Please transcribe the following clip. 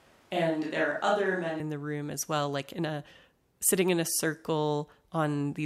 And there are other men in the room as well, like in a sitting in a circle on these